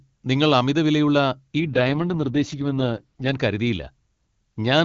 നിങ്ങൾ അമിതവിലയുള്ള ഈ ഡയമണ്ട് നിർദ്ദേശിക്കുമെന്ന് ഞാൻ കരുതിയില്ല! ഞാൻ